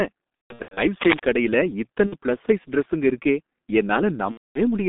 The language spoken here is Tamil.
இந்த லைஃப்ஸ்டைல் கடையில இத்தன பிளஸ் சைஸ் டிரஸ்ஸுங்க இருக்கே! என்னால நம்பவே முடியல.